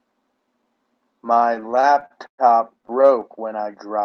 My laptop broke when I dropped